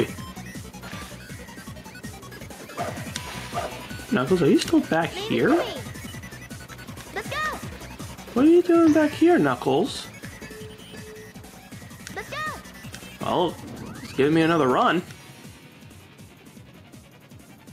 Knuckles, are you still back here? What are you doing back here, Knuckles? Oh, it's giving me another run.